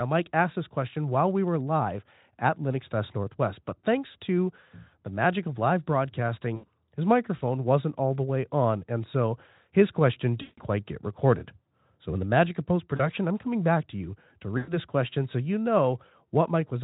Now, Mike asked this question while we were live at Linux Fest Northwest, but thanks to the magic of live broadcasting, his microphone wasn't all the way on, and so his question quite get recorded. So, in the magic of post production, I'm coming back to you to read this question so you know what Mike was